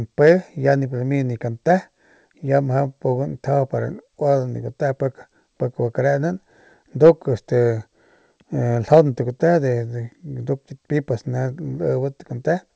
mpe ya nip lami ni kante ya mjau pugan ntjajau pa nuadan ru gute pik gua kareenan nduk ljaunt gute de nduk kit pipas ne libat kante